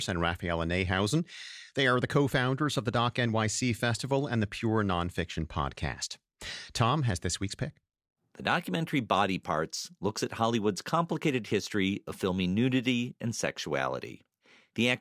and Raphaela Neihausen. They are the co founders of the Doc NYC Festival and the Pure Nonfiction Podcast. Tom has this week's pick. The documentary Body Parts looks at Hollywood's complicated history of filming nudity and sexuality. The actor